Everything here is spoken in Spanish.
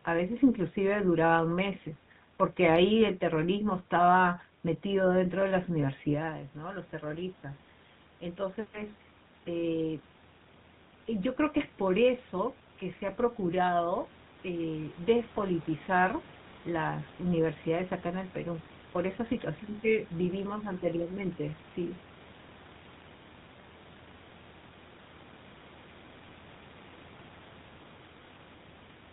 a veces inclusive duraban meses, porque ahí el terrorismo estaba metido dentro de las universidades, ¿no? Los terroristas. Entonces, eh, y yo creo que es por eso que se ha procurado eh, despolitizar las universidades acá en el Perú, por esa situación que vivimos anteriormente, sí.